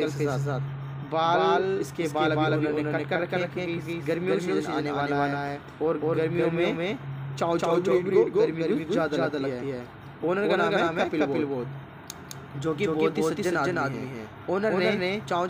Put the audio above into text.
face के साथ बाल इसके बाल अभी ओनर ने कट कर रखे हैं क्योंकि गर्मियों का सीज़न आने वाला है और गर्मियों में चाव चाव ब्रीड को गर्मी कुछ ज़्यादा लगती है ओनर का नाम है कपिल बोध जो कि बहुत ही सज्जन आदमी है ओनर ने